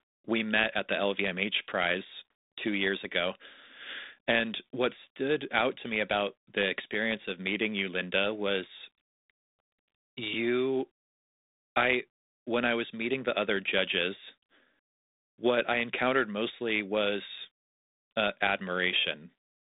we met at the lvmh prize two years ago and what stood out to me about the experience of meeting you linda was you I when I was meeting the other judges, what I encountered mostly was uh, admiration